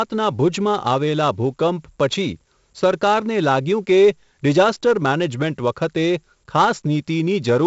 ગુજરાતના ભુજમાં આવેલા ભુકંપ, પછી, સરકારને લાગ્યું કે, ડિઝાસ્ટર મેનેજમેન્ટ વખતે, ખાસ નીતિની જરુર